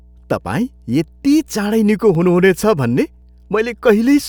तपाईँ यति चाँडै निको हुनुहुनेछ भन्ने मैले कहिल्यै